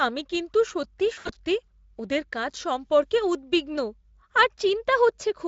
আমি কিন্তু সত্যি সত্যিই ওদের কাজ সম্পর্কে উদ্বিগ্ন আর চিন্তা হচ্ছে